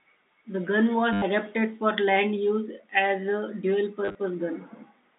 The gun was adapted for land use as a dual-purpose gun.